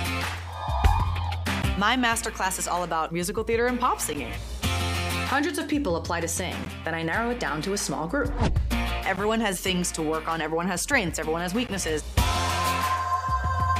My masterclass is all about musical theater and pop singing. Hundreds of people apply to sing, then I narrow it down to a small group. Everyone has things to work on, everyone has strengths, everyone has weaknesses.